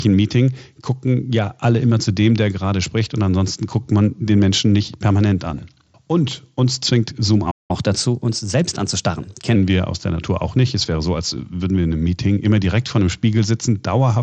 Meeting gucken ja alle immer zu dem, der gerade spricht und ansonsten guckt man den Menschen nicht permanent an. Und uns zwingt Zoom auch dazu, uns selbst anzustarren. Kennen wir aus der Natur auch nicht. Es wäre so, als würden wir in einem Meeting immer direkt vor einem Spiegel sitzen. Dauerhaft